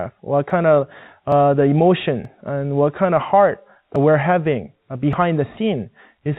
what kind of uh, the emotion, and what kind of heart that we're having uh, behind the scene is